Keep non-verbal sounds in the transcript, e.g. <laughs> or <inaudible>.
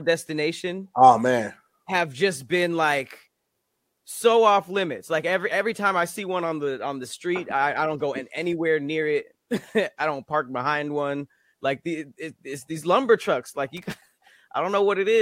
Destination. Oh man, have just been like so off limits. Like every every time I see one on the on the street, <laughs> I, I don't go in anywhere near it. <laughs> I don't park behind one. Like the it, it's these lumber trucks. Like you, <laughs> I don't know what it